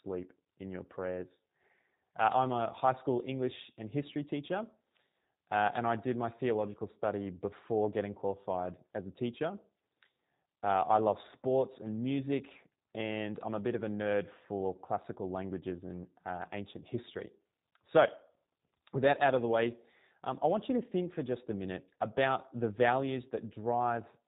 sleep in your prayers. Uh, I'm a high school English and history teacher, uh, and I did my theological study before getting qualified as a teacher. Uh, I love sports and music, and I'm a bit of a nerd for classical languages and uh, ancient history. So, with that out of the way, um, I want you to think for just a minute about the values that drive